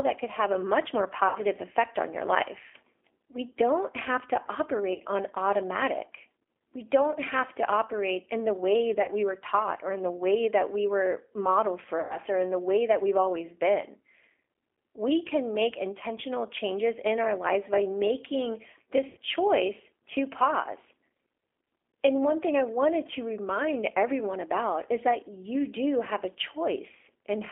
that could have a much more positive effect on your life. We don't have to operate on automatic. We don't have to operate in the way that we were taught or in the way that we were modeled for us or in the way that we've always been. We can make intentional changes in our lives by making this choice to pause and one thing I wanted to remind everyone about is that you do have a choice in